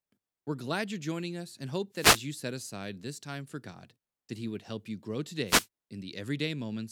We're glad you're joining us and hope that as you set aside this time for God, that He would help you grow today in the everyday moments